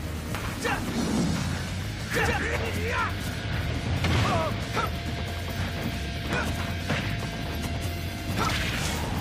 呀！呀！